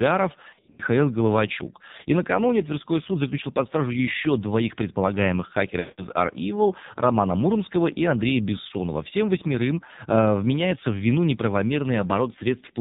Хансвяров и Михаил Головачук. И накануне Тверской суд заключил под стражу еще двоих предполагаемых хакеров R-Evil, Романа Муромского и Андрея Бессонова. Всем восьмерым э, вменяется в вину неправомерный оборот средств